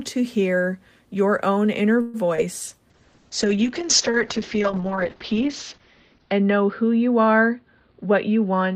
to hear your own inner voice so you can start to feel more at peace and know who you are, what you want,